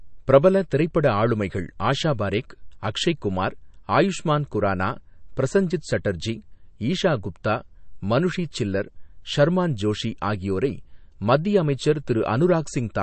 பிரபல திரைப்பட ஆளுமைகள் ஆஷா பாரேக், அக்ஷய் குமார், ஆயுஷ்மான் குரானா, பிரசஞ்சித் சட்டர்ஜி, ஈஷா குப்தா, மனுஷி சில்லர், ஷர்மான் ஜோஷி ஆகியோரை மத்திய அமைச்சர் திரு அனுராக் சிங்